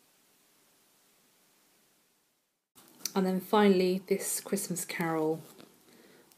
And then finally, this Christmas Carol